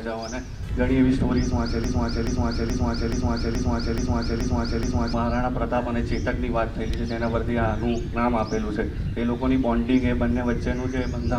મહારાજાઓને ઘણી એવી સ્ટોરીઝ વાંચેલી મહારાણા પ્રતાપ અને ચેતકની વાત થયેલી છે જેના પરથી આનું નામ આપેલું છે એ લોકોની બોન્ડિંગ એ બંને વચ્ચેનું જે બંધારણ